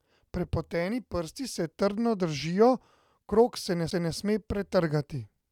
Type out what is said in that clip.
Prepoteni prsti se trdno držijo, krog se ne sme pretrgati.